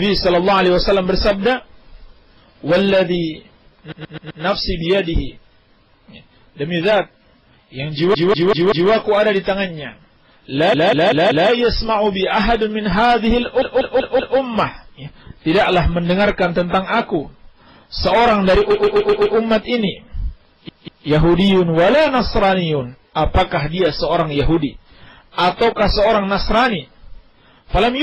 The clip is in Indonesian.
sallallahu alaihi wasallam bersabda "Walladhi nafsi biyadihi" Demi zat yang jiwaku ada di tangannya, la yasma'u bi ahadun min hadhihi ummah Tidaklah mendengarkan tentang aku seorang dari umat ini Yahudiyun wala Nasraniyun. Apakah dia seorang Yahudi ataukah seorang Nasrani? Falam